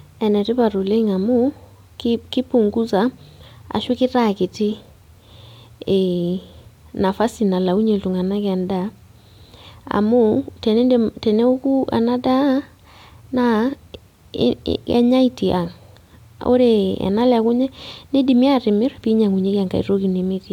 Enetipat oleng amu, ki punguza ashu kitaa kiti nafasi nalaunye iltung'anak endaa, amu teneoku enadaa, naa kenyai tiang'. Ore enalekuni, nidimi atimir, pinyang'unyeki enkae toki nemetii